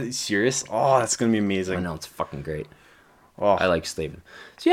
they serious? Oh, that's going to be amazing. I know. It's fucking great. Oh. I like Slavin. So,